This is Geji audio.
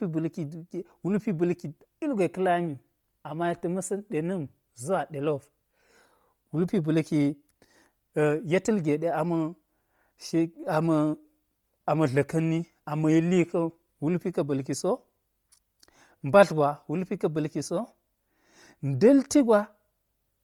wulpi ba̱lki duk ugweka̱ lami wu ama yek ta̱ ma̱sa̱n ɗena̱m zuwa ɗelop wulpi ba̱lki yeta̱l ge ɗe a ma̱ sh ama̱ dla̱ka̱nni ama̱ yilli kawu, wulpi ka̱ ba̱lki so, mbadl gwa wulpi ka ba̱lki so, nda̱lti gwa